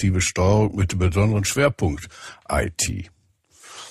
Steuerung mit dem besonderen Schwerpunkt IT.